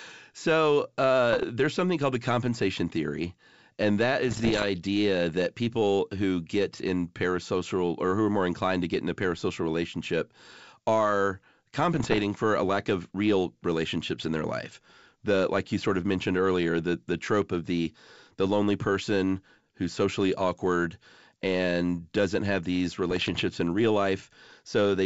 so uh, there's something called the compensation theory. And that is the idea that people who get in parasocial or who are more inclined to get in a parasocial relationship are compensating for a lack of real relationships in their life the like you sort of mentioned earlier the the trope of the the lonely person who's socially awkward and doesn't have these relationships in real life. So they